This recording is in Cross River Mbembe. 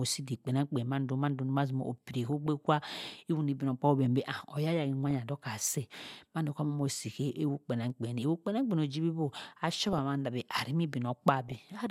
si iddik kpenangkpen mahn doh mahn doh mahn doh mahn do opiri ha eden sah iwun igbimogkpaabi bi ah oyayahi mah doghaseh mandoh amoh omoh si ewoh kpenangkpen eh ewo kpenangkpen ojiwibo ashowa mahn dah bi rimy igbimogkpaabi mahada